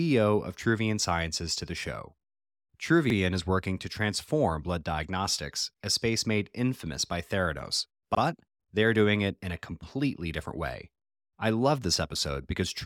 CEO of Truvian Sciences, to the show. Truvian is working to transform blood diagnostics, a space made infamous by Theranos, but they're doing it in a completely different way. I love this episode because